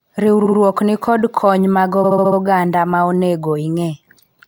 riwruok nikod kony mag oganda ma onego ing'e